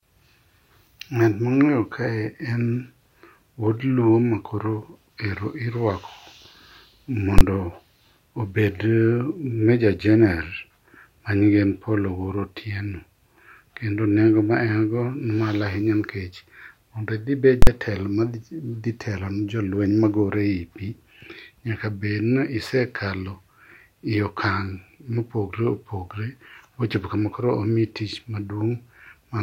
Ng'at mang'eyo kae en wuod luo makoro irwako mondo obed meja jener manyinge en Paul Owuor Otieno. Kendo nengo ma en go ni malo ahinya nikech mondo idhi ibed jatelo madhi telo ni jolueny magore ei pi, nyaka bed ni isekalo iokang' mopogre opogre mochopo kama koro imiyi tich maduong' man